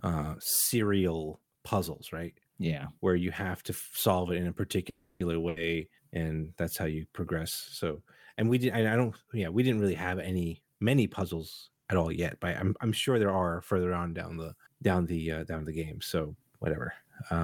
uh, serial puzzles, right? Yeah, where you have to f- solve it in a particular way, and that's how you progress. So, and we did, and I don't, yeah, we didn't really have any many puzzles at all yet. But I'm I'm sure there are further on down the down the uh, down the game. So whatever.